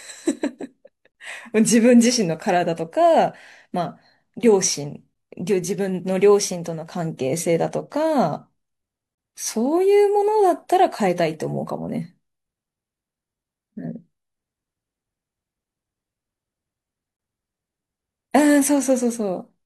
自分自身の体とか、まあ、両親、りょ自分の両親との関係性だとか、そういうものだったら変えたいと思うかもね。うん。ああ、そうそうそうそう。